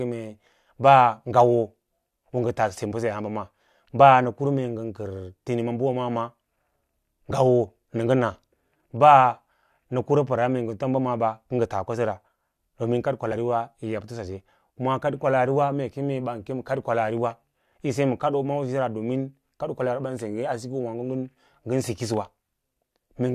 kemee ba ngawo ko nga tas oga se mbaseyah hamba maa bas kana kura mee ngan tom ba maa ba ka nga tas kwasira domin kad kwalaari yi yabto kwalaari sen kadoo maawasoyara domin kas kwalaari an sengya sikisawa mee